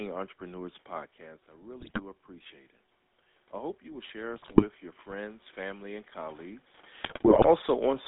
Entrepreneurs Podcast. I really do appreciate it. I hope you will share us with your friends, family, and colleagues. We're also on